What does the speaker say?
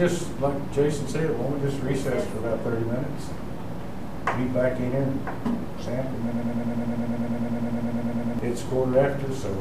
just, like Jason said, why don't we just recess for about thirty minutes? Be back in here, Sam, and make It's quarter after, so.